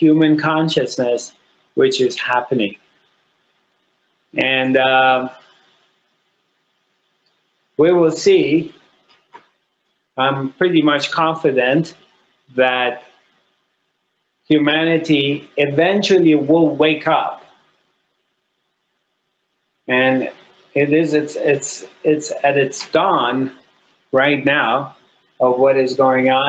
human consciousness, which is happening. And uh, we will see. I'm pretty much confident that humanity eventually will wake up. And it is it's it's it's at its dawn right now of what is going on.